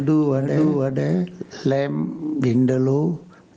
Medu Vada Lamb Vindaloo